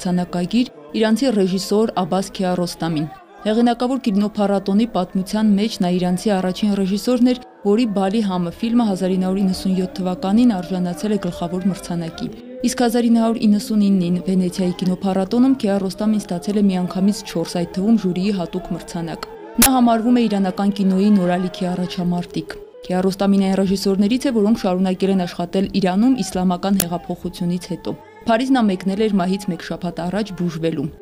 մրցանակագիր իրանցի ռեժիսոր Աբաս Քիարոստամին։ Հեղինակավոր կինոփառատոնի պատմության մեջ նա իրանցի առաջին ռեժիսորն էր, որի Բալի համը ֆիլմը 1997 թվականին արժանացել է գլխավոր մրցանակի։ Իսկ 1999-ին Վենեցիայի կինոփառատոնում Քիարոստամին ստացել է միանգամից 4 այդ թվում ժյուրիի հատուկ մրցանակ։ Նա համարվում է իրանական կինոյի նորալիքի առաջամարտիկ։ Կիարոստամին այն ռեժիսորներից է, որոնք շարունակել են աշխատել Իրանում իսլամական հեղափոխությունից հետո։ Փարիզն ամեկնել էր մահից մեկ շաբաթ առաջ բուժվելու։